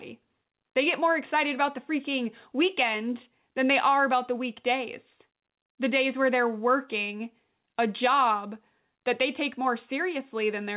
They get more excited about the freaking weekend than they are about the weekdays. The days where they're working a job that they take more seriously than their